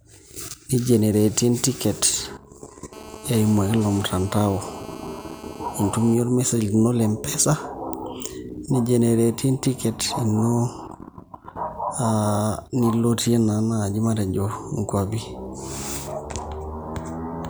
nigenereti entiket eimu ilo mutandao intumia ormesej lino le M-pesa nigenereti entiket ino aa nilotie naa naaji matejo nkuapi.